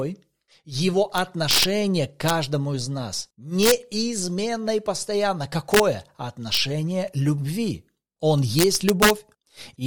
его отношение к каждому из нас неизменно и постоянно. Какое? Отношение любви. Он есть любовь, и